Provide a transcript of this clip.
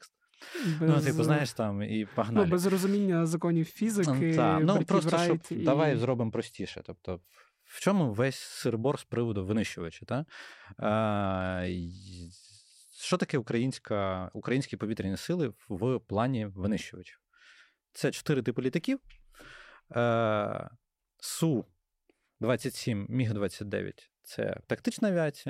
Ну, без... Ну, типу, е, знаєш, там і ну, погнали. Ну, без розуміння законів фізики. Ну, та. Ну, просто щоб і... давай зробимо простіше. Тобто, в чому весь сирбор з приводу винищувача? Та? А, Що таке українська, українські повітряні сили в плані винищувачів? Це чотири типи літаків. А, е, Су 27, Міг-29 це тактична авіація.